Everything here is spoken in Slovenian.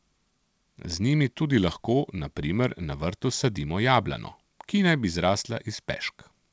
Z njimi tudi lahko, na primer, na vrtu sadimo jablano, ki naj bi zrasla iz pešk.